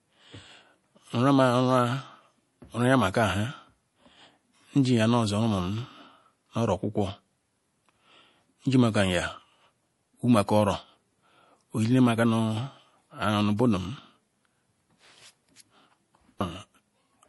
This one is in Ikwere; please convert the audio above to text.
urunama ruk rahiamakha mjimga nozu rumum nu oro okwukwo njimakomya wumaker oro onyiemaka wumaker oro onyinemaka nu budem-nok